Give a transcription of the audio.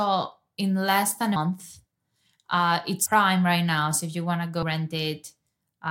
shot in less than a month. Uh, it's Prime right now. So, if you want to go rent it,